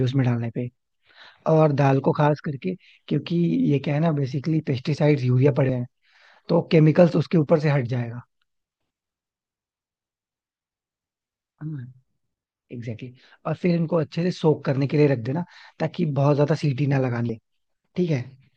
उसमें डालने पे और दाल को खास करके क्योंकि ये क्या है ना बेसिकली पेस्टिसाइड्स यूरिया पड़े हैं तो केमिकल्स उसके ऊपर से हट जाएगा एग्जैक्टली exactly. और फिर इनको अच्छे से सोक करने के लिए रख देना ताकि बहुत ज्यादा सीटी ना लगानी पड़े ठीक है